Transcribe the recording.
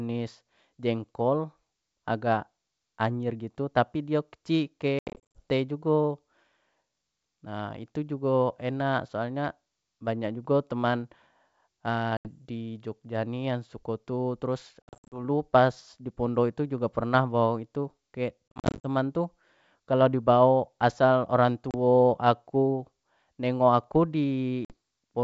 sejenis jengkol, agak anyir gitu tapi dio kecik kek pete jugo, nah itu jugo enak kayak nyo banyak jugo teman, di jogja ni yang suko tu trus aku dulu pas di pondok tu jugo pernah bawa itu kek teman-teman itu kalau dibawak asal orang tuo aku negok aku di